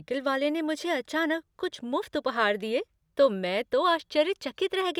cycle वाले ने मुझे अचानक कुछ मुफ्त उपहार दिए तो मैं तो आश्चर्यचकित रह